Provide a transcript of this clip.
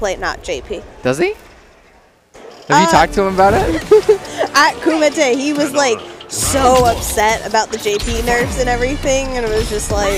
play not JP. Does he? Have you uh, talked to him about it? At Kumite, he was like so upset about the JP nerfs and everything, and it was just like,